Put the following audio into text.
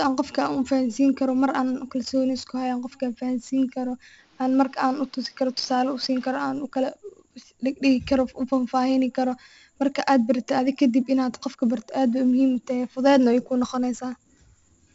ah qofka anfahansinkaro marka kalsoni iskuhayo an qofka fahansinkaro, an mark an utusikaro tusalo u sinkaro, an ukaladigdigikaro,u fafahinikaro, marka adbaratit athi kadip inad qofka bartit adbay muhim ute fudedna waykuqonoeysa.